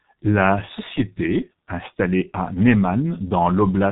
La société, installée à Neman dans l'oblast